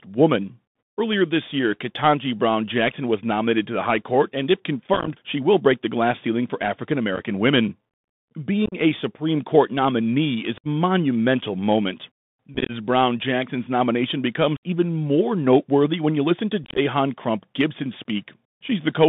woman. Earlier this year, Ketanji Brown Jackson was nominated to the High Court, and if confirmed, she will break the glass ceiling for African American women. Being a Supreme Court nominee is monumental moment. Ms. Brown Jackson's nomination becomes even more noteworthy when you listen to Jehan Crump Gibson speak. She's the co